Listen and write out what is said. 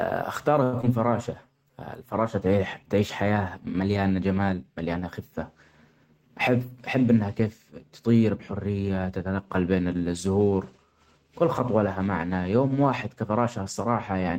أ اختار أكون فراشة ، الفراشة تعي-تعيش حياة مليانة جمال مليانة خفة ، أح-أحب أنها كيف تطير بحرية تتنقل بين ال- الزهور ، كل خطوة لها معني يوم واحد كفراشة الصراحة يعني